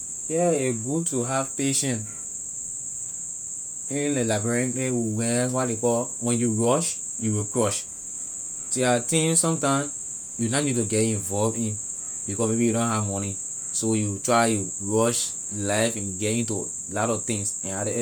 Yeah a good to have patient in ley liberian plan we learn what ley call when you rush you will crush. The are thing sometime you don’t need to get involved in because maybe you na have money so you try a rush life you will get into lot of things and at ley